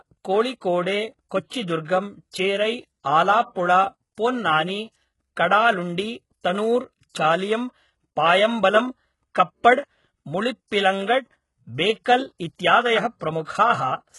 कोळिकोडे, कोच्चिदुर्गम्, चेरै, आलाप्पुळा, पोन्नानी, कडालुण्डी, तनुर्, चालियम्, पायम्बलम्, कप्पड्, मुळिप्पिलङ्गड्, बेकल इत्यादयः प्रमुखाः